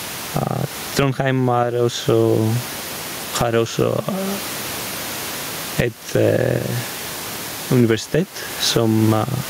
Trondheim er også har også et universitet som